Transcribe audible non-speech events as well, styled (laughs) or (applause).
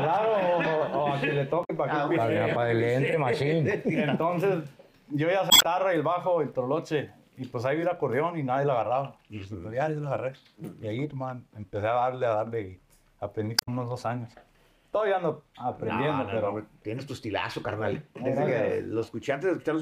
jalar o, a que le toque para que... Ah, para el ente, machín. (laughs) Entonces, yo ya guitarra, el bajo, el troloche. Y pues ahí vi el acordeón y nadie lo agarraba. Y yo lo agarré. Y ahí, man, empecé a darle, a darle y aprendí unos dos años. Todavía ando aprendiendo, pero... tienes tu estilazo, carnal. (laughs) Desde que lo escuché antes de escucharlos